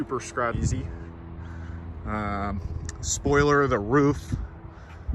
scratched easy. Um, spoiler, the roof.